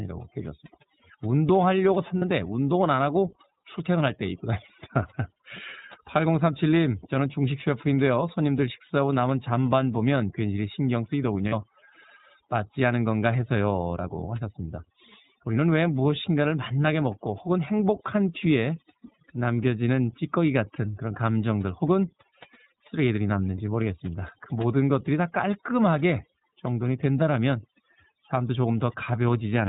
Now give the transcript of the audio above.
해주셨습니다. 운동하려고 샀는데, 운동은 안 하고, 출퇴근할 때 입고 다닙니다. 8037님, 저는 중식 셰프인데요. 손님들 식사 후 남은 잔반 보면 괜시리 신경 쓰이더군요. 맞지 않은 건가 해서요. 라고 하셨습니다. 우리는 왜 무엇인가를 만나게 먹고 혹은 행복한 뒤에 그 남겨지는 찌꺼기 같은 그런 감정들 혹은 쓰레기들이 남는지 모르겠습니다. 그 모든 것들이 다 깔끔하게 정돈이 된다라면 삶도 조금 더 가벼워지지